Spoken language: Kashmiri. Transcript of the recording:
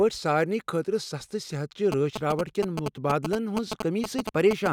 پٲٹھۍ سارنٕے خٲطرٕ سستہٕ صحت چہ رٲچھ راوٹھٕ کین متبادلن ہنٛز کمی سۭتۍ پریشان۔